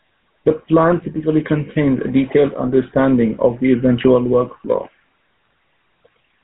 The plan typically contains a detailed understanding of the eventual workflow.